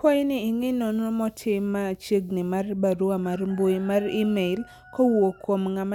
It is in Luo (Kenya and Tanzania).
akwayi ni ingi nonro motim machiegni mar barua mar mbui mar email kowuok kuom ng'ama